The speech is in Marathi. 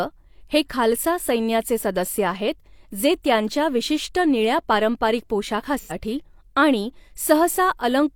हे खालसा सैन्याचे सदस्य आहेत जे त्यांच्या विशिष्ट निळ्या पारंपारिक पोशाखासाठी आणि सहसा अलंकृत